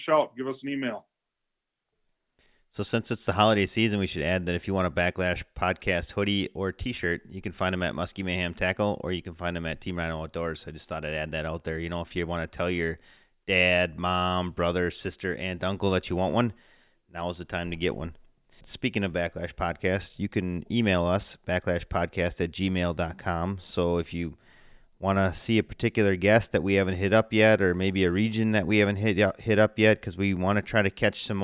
shout, give us an email. So, since it's the holiday season, we should add that if you want a Backlash podcast hoodie or t shirt, you can find them at Muskie Mayhem Tackle or you can find them at Team Rhino Outdoors. I just thought I'd add that out there. You know, if you want to tell your dad, mom, brother, sister, aunt, uncle that you want one, now is the time to get one. Speaking of Backlash Podcast, you can email us, backlashpodcast at gmail.com. So, if you want to see a particular guest that we haven't hit up yet, or maybe a region that we haven't hit hit up yet, because we want to try to catch some